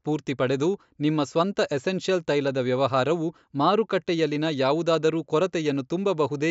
ಸ್ಫೂರ್ತಿ ಪಡೆದು ನಿಮ್ಮ ಸ್ವಂತ ಎಸೆನ್ಷಿಯಲ್ ತೈಲದ ವ್ಯವಹಾರವು ಮಾರುಕಟ್ಟೆಯಲ್ಲಿನ ಯಾವುದಾದರೂ ಕೊರತೆಯನ್ನು ತುಂಬಬಹುದೇ